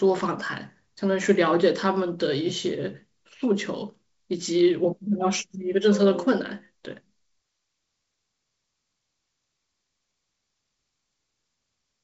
做访谈，相当于去了解他们的一些诉求以及我们可能要实施一个政策的困难。对，